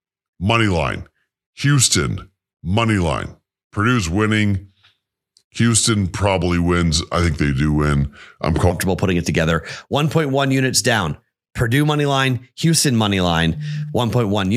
money line. Houston, money line. Purdue's winning. Houston probably wins. I think they do win. I'm comfortable putting it together. 1.1 units down. Purdue money line, Houston money line, 1.1